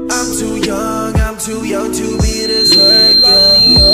too young, I'm too young to be this hurt, yeah.